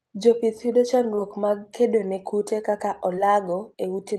Jopith yudo chandruok mag kedone kute kaka olago e ute